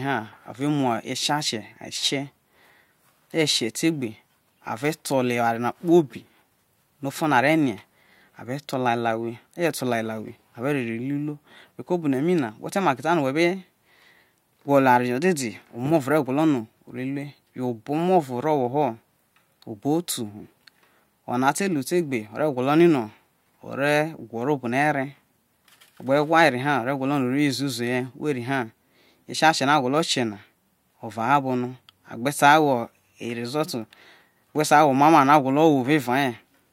ha are mu esha she̱ eshe̱ a je she̱ te egbe a re ro lo eware na kpobi no ufo na re rie are to lo a li lawe a je lolo au la we are re ri lu i luo. Reko obone mi na we te̱ ma ke ta no we gwolo eware jo dede omi oro re gwolo no̱ ore lue yo obo omo ro ro wo obo otu hu ona te lu te egbe ore gwolo no o̱re̱ gwa o̱ro̱ obo ne re ogbe wa e re na ore use uzo ye we ha esha she̱ no̱ a gwo̱lo̱ swe̱ na uraha abo̱ no gbe̱ ta wo resutt oware no a gwo̱lo̱ wo era ye